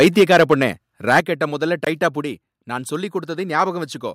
பைத்தியக்கார பொண்ணே. ரேக்கெட்ட முதல்ல டைட்டா புடி. நான் சொல்லிக் குடுத்ததை நியாபகம் வெச்சுக்கோ.